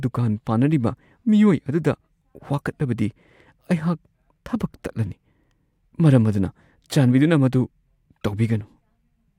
ꯗꯨꯀꯥꯟ ꯄꯥꯟꯅꯔꯤꯕ ꯃꯤꯑꯣꯏ ꯑꯗꯨꯗ ꯋꯥꯀꯠꯂꯕꯗꯤ, ꯑꯩꯍꯥꯛꯀꯤ ꯊꯕꯛ ꯇꯠꯂꯅꯤ, ꯃꯔꯝ ꯑꯗꯨꯅ ꯆꯥꯟꯕꯤꯗꯨꯅ ꯃꯗꯨ ꯇꯧꯕꯤꯒꯅꯨ ꯫ (ꯗꯨꯀꯥꯟꯒꯤ ꯀ꯭ꯂꯔ꯭ꯛ)